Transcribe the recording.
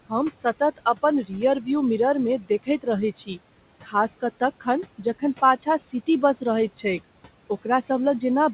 हम सतत अपन रियरव्यू मिररमे देखैत रहैत छी, खास कऽ तखन जखन पाछाँ सिटी बस रहैत छैक। ओकरा सबलग जेना